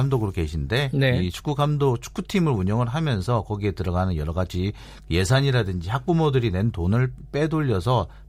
감독으로 계신데 네. 이 축구 감독 축구팀을 운영을 하면서 거기에 들어가는 여러 가지 예산이라든지 학부모들이 낸 돈을 빼돌려서